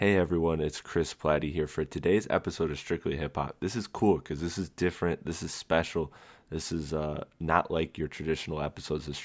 Hey everyone, it's Chris Platte here for today's episode of Strictly Hip Hop. This is cool because this is different, this is special, this is uh, not like your traditional episodes of